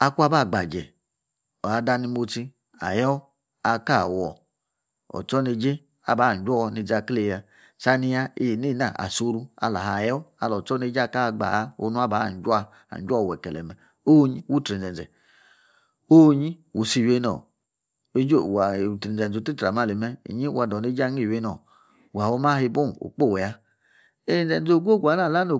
Akunwa aba gbaje ada ni motsii ayor akawor otsor neijei abaa' ajwo ni zaklee ya saniya de nie na asora alah ayor ali otsor neijei aka gbaah onu abaa anjour wekelee' me' onyi wu tsri zenze, onyi wusii iwienor wai zenze or tsri-tsri ali me' inyii wa doh nie jei angii iwienor wa yom haa ha' buan okpoi ya. Izeaze ogogu ala noko